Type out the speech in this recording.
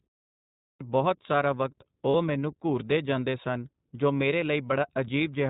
ਬਹੁਤ ਸਾਰਾ ਵਕਤ ਉਹ ਮੈਨੂੰ ਘੂਰਦੇ ਜਾਂਦੇ ਸਨ, ਜੋ ਮੇਰੇ ਲਈ ਬੜਾ ਅਜੀਬ ਜਿਹਾ